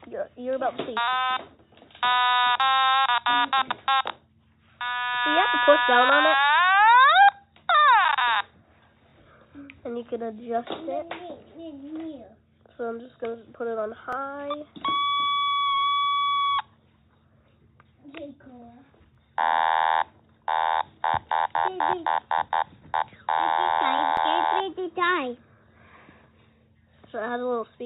you're, you're about to see. See, I have to push down on it. And you can adjust it. So I'm just going to put it on high. Okay, So it has a little speaker